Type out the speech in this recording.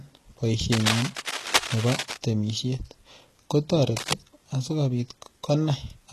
boisienyin nebo temisiet ko toreti asikobit konai